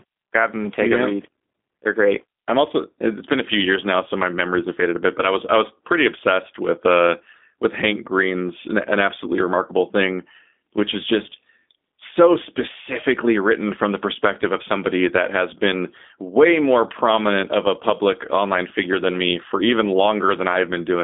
grab them, take yeah. a read. They're great. I'm also it's been a few years now, so my memories have faded a bit. But I was I was pretty obsessed with uh with Hank Green's an, an absolutely remarkable thing, which is just so specifically written from the perspective of somebody that has been way more prominent of a public online figure than me for even longer than I've been doing